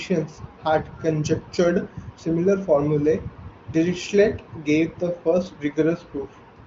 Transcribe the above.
had conjectured similar formulae, Dirichlet gave the first rigorous proof.